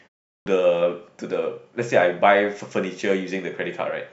the to the let's say I buy furniture using the credit card right